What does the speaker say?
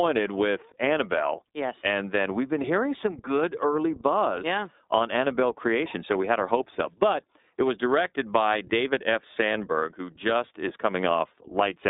with Annabelle. Yes. And then we've been hearing some good early buzz yeah. on Annabelle creation, so we had our hopes up. But it was directed by David F. Sandberg, who just is coming off Lights